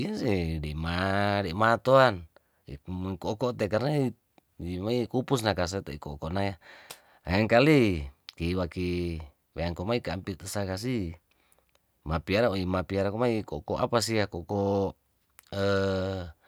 iyo si dima ri' matoan ipemengko'ko te karna wimai kupus nakase te iko konae weang komoi kaangpit sakasi paiara mapiara kamari koko' apasi ya koko'